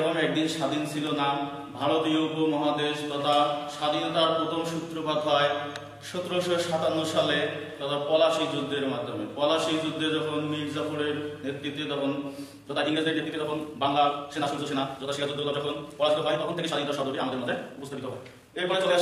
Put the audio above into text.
এরকম একদিন স্বাধীন ছিল না ভারতীয় উপমহাদেশ তথা স্বাধীনতার প্রথম সূত্রপাত হয় সতেরোশো সাতান্ন সালে তথা পলাশী যুদ্ধের মাধ্যমে পলাশী যুদ্ধে যখন মির্জাফরের নেতৃত্বে তখন তথা ইংরেজদের নেতৃত্বে যখন বাংলার সেনা সূর্য সেনা যথা সিরাজুদ্দৌলা যখন পরাজিত হয় তখন থেকে স্বাধীনতা শব্দটি আমাদের মাঝে উপস্থাপিত হয় এরপরে চলে আসে